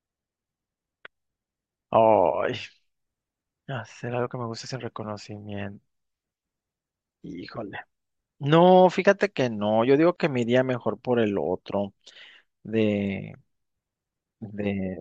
Ay, hacer algo que me guste sin reconocimiento. Híjole. No, fíjate que no. Yo digo que me iría mejor por el otro, de, de